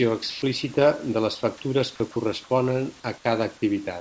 explícita de les factures que corresponen a cada activitat.